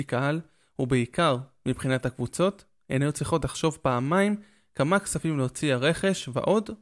קהל, ובעיקר, מבחינת הקבוצות, הן היו צריכות לחשוב פעמיים כמה כספים להוציא הרכש ועוד